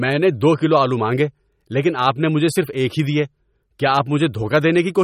میں نے دو کلو آلو مانگے لیکن آپ نے مجھے صرف ایک ہی دیے۔ کیا آپ مجھے دھوکہ دینے کی